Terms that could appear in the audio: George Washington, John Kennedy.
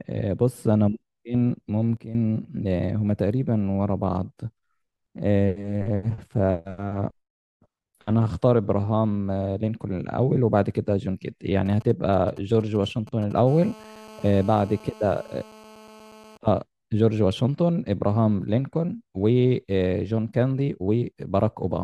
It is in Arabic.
آه، بص أنا ممكن ممكن آه، هما تقريبا ورا بعض آه، فأنا هختار إبراهام آه، لينكولن الأول وبعد كده جون كيندي يعني هتبقى جورج واشنطن الأول آه، بعد كده اه جورج واشنطن ابراهام لينكولن وجون كاندي وباراك اوباما